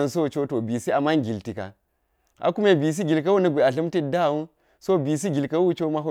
ga̱na̱nso cwo bisi a man giltika a kume biis gilka̱wu na̱ggwe a dla̱m teddawo so bisi gilka̱wu cwo mapo